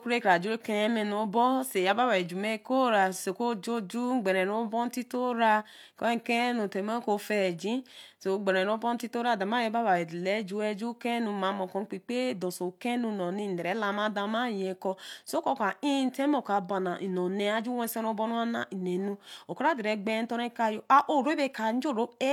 kɔ̃ rekara ju ɛkeeh miɛnu obor sa yaba nabre juma ɛkouk-ah sa ku ju-oju gbere-eh obortatitora kɔ̃ nkeehnu tema oku ofiiji so gbere obortitora den yaba nabre dala ɛjuu ju kehnu ma mo kɔ̃ nkpekpee dorso kehnu-ni ndoru alarma demanyi kɔ̃ so kɔ̃ oka intiteh ma oka bana nnoni a ja juu weseri oboru-u anah enu okra dorru ɛkpeeh ntor reka-oh a oh rebe ɛka-oh ro